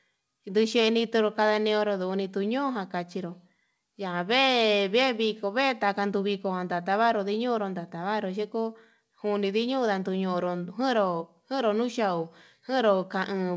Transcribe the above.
nduxheniro kadañoni ndo'o nituni kanduchero ya vee vee viko nikoro anduu viko ku navaro niñoro ndavaro chiko kundin tiño nduñoro ñonro kunro nuxhau jonron ta